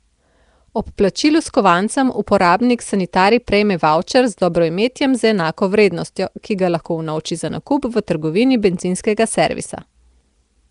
Ob plačilu s kovancem uporabnik sanitarij prejme vavčer z dobroimetjem z enako vrednostjo, ki ga lahko unovči za nakup v trgovini bencinskega servisa.